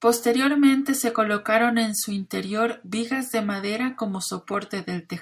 Posteriormente se colocaron en su interior vigas de madera como soporte del